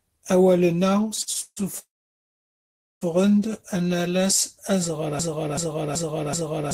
Awalen-a ssufuɣen-d anallas azeɣray